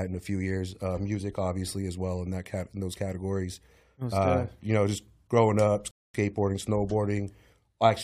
in a few years. Uh, music, obviously, as well in that cat in those categories. Uh, you know, just growing up, skateboarding, snowboarding, action